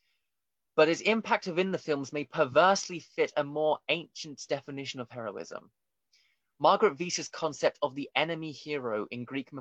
But his impact within the films may perversely fit a more ancient definition of heroism. Margaret Visser's concept of the enemy hero in Greek